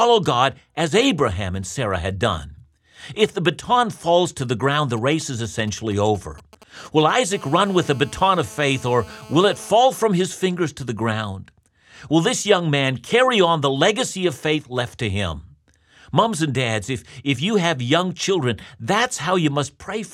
God as Abraham and Sarah had done? If the baton falls to the ground, the race is essentially over. Will Isaac run with the baton of faith, or will it fall from his fingers to the ground? Will this young man carry on the legacy of faith left to him? Moms and dads, if, if you have young children, that's how you must pray for